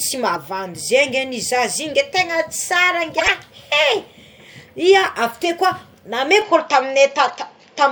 tsy mavandy ze ngia nizaha izy igny tegna tsara ngia hé ia avikeo koa nameko tamigny olo tamignay tato,